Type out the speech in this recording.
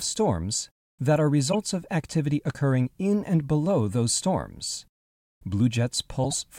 storms that are results of activity occurring in and below those storms. Blue jets pulse